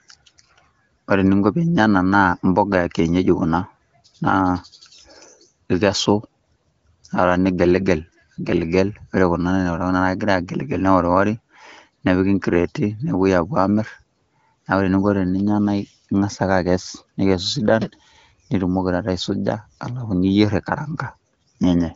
Ore pee inya ena naa mboga ya kienyeji kuna naa ikesu taata nigeligel ore kuna eh egirae ageligel neoriori nepiki crate nepuoi apuo aamir na ore eniko te ninya naa ngas ake akes nikes aitayu sidan nitumoki taata aisuja nepuoi aikaraga nenyae.